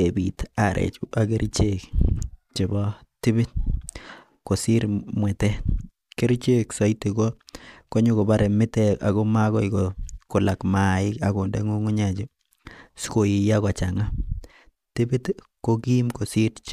kepit arechuu ak kerichek chebo tipit kosir mwetet kerichek soiti konyo kobore mitek ako makoi kolok maik akonde ngungunyek chuu sikoiyo kochanga. Tipit tii kokim kosir